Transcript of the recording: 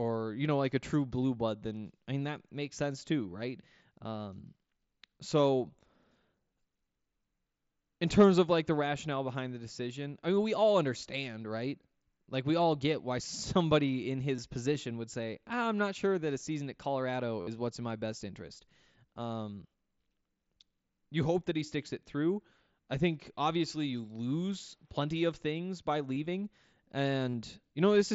or you know like a true blue blood, then I mean that makes sense too, right? Um, so in terms of like the rationale behind the decision, I mean we all understand, right? Like we all get why somebody in his position would say, ah, "I'm not sure that a season at Colorado is what's in my best interest." Um, you hope that he sticks it through. I think obviously you lose plenty of things by leaving. And, you know, this